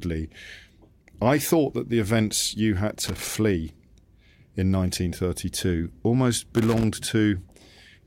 I thought that the events you had to flee in 1932 almost belonged to